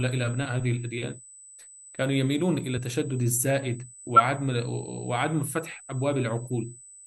الأبناء هذه الأديان كانوا يميلون إلى التشدد الزائد وعدم وعدم فتح أبواب العقول